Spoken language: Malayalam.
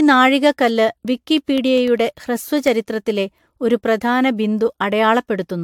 നാഴികക്കല്ല് വിക്കിപീഡിയയുടെ ഹ്രസ്വ ചരിത്രത്തിലെ ഒരു പ്രധാന ബിന്ദു അടയാളപ്പെടുത്തുന്നു.